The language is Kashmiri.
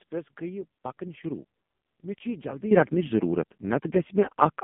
ایکسپریس گیہ پکن شروٗع۔ مےٚ چھ یہ جلدی رٹنٕچ ضٔروٗرت نتہٕ گژھِہ مےٚ اکھ